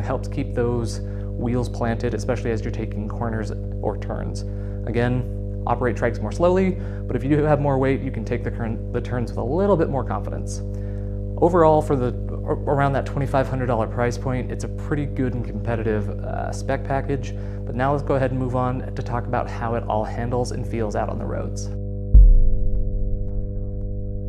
of helps keep those wheels planted, especially as you're taking corners or turns. Again, operate trikes more slowly, but if you do have more weight, you can take the, the turns with a little bit more confidence. Overall, for the around that $2,500 price point, it's a pretty good and competitive uh, spec package. But now let's go ahead and move on to talk about how it all handles and feels out on the roads.